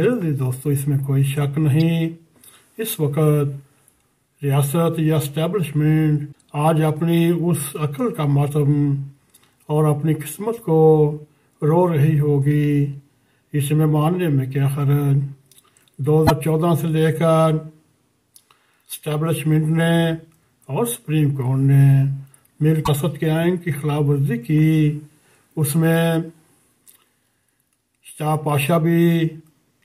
میرے لیے دوستو اس میں کوئی شک نہیں اس وقت ریاست یا اسٹیبلشمنٹ آج اپنی اس عقل کا ماتم اور اپنی قسمت کو رو رہی ہوگی اس میں ماننے میں کیا خرچ دو چودہ سے لے کر اسٹیبلشمنٹ نے اور سپریم کورٹ نے مل ریاست کے آئین کی خلاف ورزی کی اس میں شاہ پاشا بھی